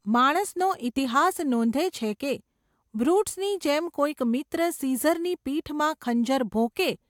માણસનો ઈતિહાસ નોંધે છે કે, બ્રુટ્સની જેમ કોઈક મિત્ર સિઝરની પીઠમાં ખંજર ભોંકે,